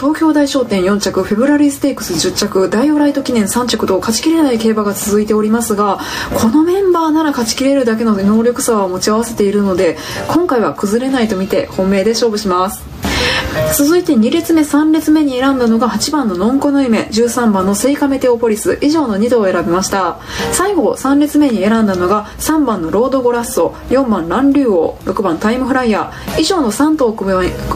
東京大賞典4着、フェブラリーステークス10着、ダイオライト記念3着と勝ちきれない競馬が続いておりますが、このメンバーなら勝ちきれるだけの能力差は持ち合わせているので、今回は崩れないと見て本命で勝負します。続いて2列目3列目に選んだのが8番のノンコの夢13番のセイカメテオポリス以上の2頭を選びました最後3列目に選んだのが3番のロードゴラッソ4番乱竜王6番タイムフライヤー以上の3頭を組み